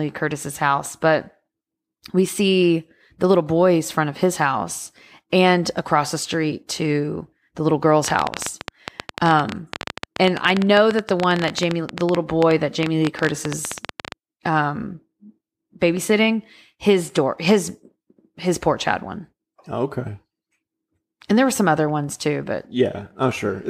Lee Curtis's house, but we see the little boy's front of his house and across the street to the little girl's house. Um, and I know that the one that Jamie, the little boy that Jamie Lee Curtis's um, babysitting his door his his porch had one. Oh, okay. And there were some other ones too, but yeah, oh sure, it's